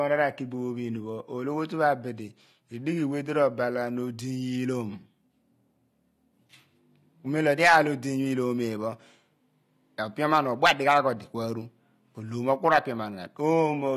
pho na raki bo ophiin pho ologhiotu pho abidi udighi wedi ro bal ghan odiiny iilom ku mem lo odi aal odiiny pho iilom mo iphen pho opioman pho obhua dighaagh odi ku aru olomo ku ra pioman ghan oomo